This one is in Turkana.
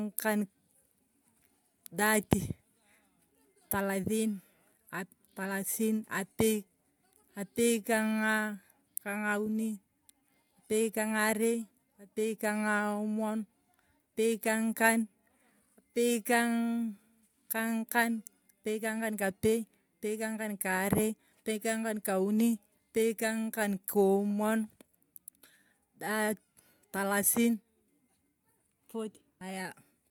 ng’akan, thirty, talathiin, talathin apei, apei ka ng’a ng’auni, apei ka ng’arei, apei ka ng’omuon, apei ka ng’akan, apei ka ang’akan, apei ka ng’akan kapei, apei ka ng’akan kaarei, apei ka ng’akan kauni, apei ka ng’akan koomuon talsini, poti aya